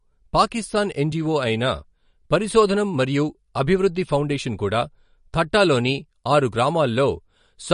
Pakistan NGO అయిన పరిశోధనం మరియు అభివృద్ధి ఫౌండేషన్ కూడా థట్టాలోని ఆరు గ్రామాల్లో